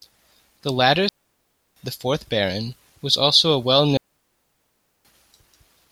The latter's the fourth Baron, was also a well-known